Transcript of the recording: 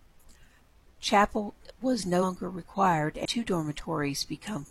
Chapel was no longer required two dormitories become